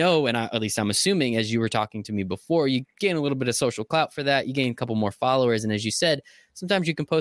know, and I, at least I'm assuming, as you were talking to me before, you gain a little bit of social clout for that. You gain a couple more followers. And as you said, sometimes you can post